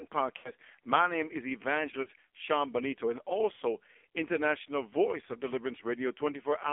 podcast. My name is Evangelist Sean Bonito and also International Voice of Deliverance Radio, 24